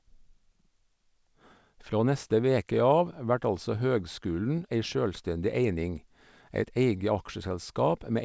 Frå neste veke av vert altså høgskulen ei sjølvstendig eining, eit eige aksjeselskap med